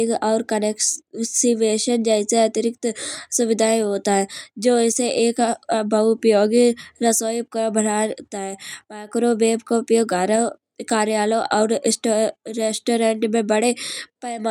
और कन्वेक्शन जैसे अतिरिक्त सुविधाएं होत है। जो इसे एक बहु उपयोगी रसाई उपकरण बनावत है। माइक्रोवेव को उपयोग घरे कार्यालय और रेस्टोरेंट पे बड़े पैमाने